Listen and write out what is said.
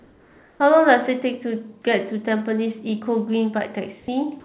how long does it take to get to Tampines Eco Green by taxi